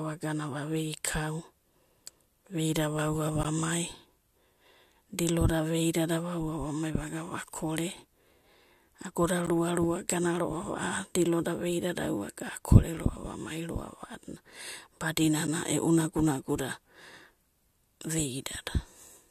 vagana va'vei kau, vei'da va'ua va'mai diloda vei'dada va'ua va'mai va'gana va'kore. Agoda rua'rua a'a aganaroava diloda veidada a'ua'aga a'kore roava amai roava badinana e'u nagu'naguda vei'dada.